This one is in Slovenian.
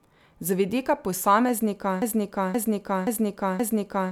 Z vidika posameznika,